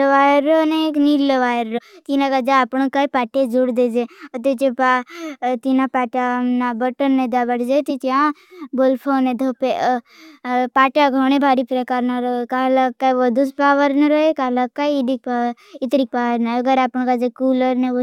वायर और एक नील वायर रो। तीना काई आपनो काई पात्या जूड़ देजे। तीना पात्या बटन ने दबड़ जेती थी। बोल फोन ने धपे। पात्या गहने भारी प्रेकार ने रोई। काई लग काई वधूस पावर ने रोई। काई लग काई इतरी पावर ने रोई। काई लग पात्या